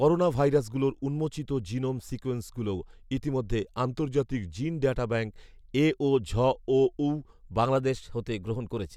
corona ভাইরাসগুলোর উম্মোচিত genome সিকোন্সিংগুলো ইতিমধ্যে আর্ন্তজাতিক জীন ডাটা ব্যাংক এওঝঅওউ বাংলাদেশ হতে গ্রহণ করেছে